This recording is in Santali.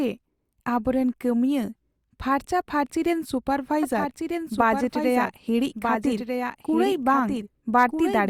ᱡᱮ ᱟᱵᱚᱨᱮᱱ ᱠᱟᱹᱢᱤᱭᱟᱹ ᱯᱷᱟᱨᱪᱟᱼᱯᱷᱟᱨᱪᱤ ᱨᱮᱱ ᱥᱩᱯᱟᱨᱵᱷᱟᱭᱡᱟᱨ ᱵᱟᱡᱮᱴ ᱨᱮᱭᱟᱜ ᱦᱤᱲᱤᱡ ᱠᱷᱟᱹᱛᱤᱨ ᱠᱩᱲᱟᱹᱭ ᱵᱟᱝ ᱵᱟᱹᱲᱛᱤ